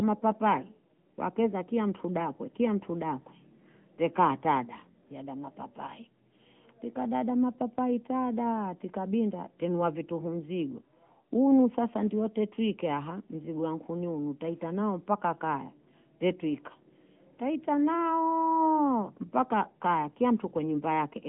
mapapai. Wakeza kia mtundakwe. Kia mtundakwe. Teka hatada ya damapapai. Teka hatada mapapai. Teka binda tenuwa vituhu mzigo. Unu sasa ndiote twike aha. Mzigo wankuni unu. Taita nao paka kaya. Taita naoooo paka kaya. Kia mtu kwenye nyumba yake